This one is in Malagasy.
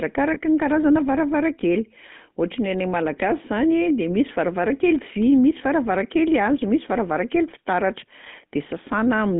arakaraky ny karazana varavarankely; ohatry ny anay malagasy zany de misy varavarankely vy, misy varavarankely hazo, misy varavarankely fitaratra; de sasana